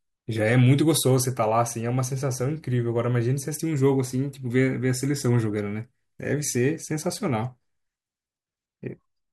Já é muito gostoso você tá lá, assim, é uma sensação incrível. Agora, imagina você assistir um jogo assim, tipo, ver, ver a seleção jogando, né? Deve ser sensacional.